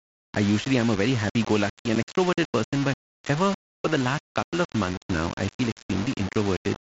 I usually am a very happy go lucky and extroverted person, but ever for the last couple of months now, I feel extremely introverted